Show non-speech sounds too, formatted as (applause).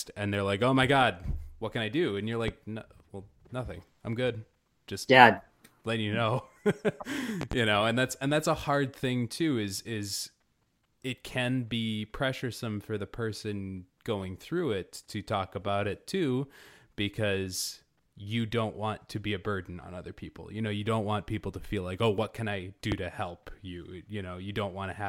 and they're like oh my god what can i do and you're like well nothing i'm good just yeah letting you know (laughs) you know, and that's and that's a hard thing too. Is is it can be pressuresome for the person going through it to talk about it too, because you don't want to be a burden on other people. You know, you don't want people to feel like, oh, what can I do to help you? You know, you don't want to